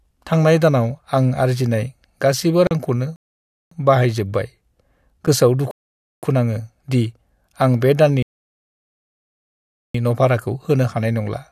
थांनाय दानाव आं आरजिनाय गासिबो रांखौनो बाहायजोब्बाय। गोसोआव दुखु नाङो दि आं बे दाननि न' भाराखौ होनो हानाय नंला।